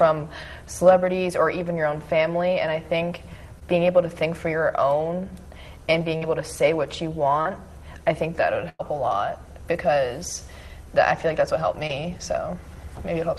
from celebrities, or even your own family. And I think being able to think for your own and being able to say what you want, I think that would help a lot because that, I feel like that's what helped me. So maybe it'll help